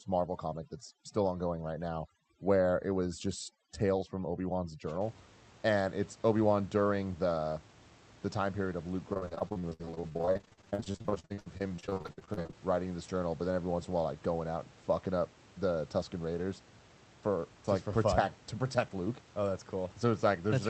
Marvel comic that's still ongoing right now where it was just tales from Obi Wan's journal. And it's Obi Wan during the the time period of Luke growing up when he was like a little boy. And it's just a bunch of things of him chilling at the crib, writing this journal, but then every once in a while like going out and fucking up the Tusken Raiders for to like for protect fun. to protect Luke. Oh, that's cool. So it's like there's just like